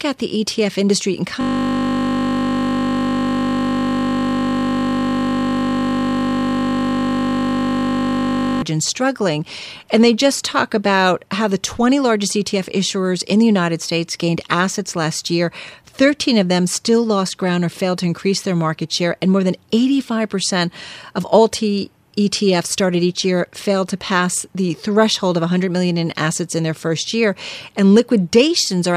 at the ETF industry and kind and struggling and they just talk about how the 20 largest ETF issuers in the United States gained assets last year 13 of them still lost ground or failed to increase their market share, and more than 85% of all T started each year failed to pass the threshold of 100 million in assets in their first year and liquidations are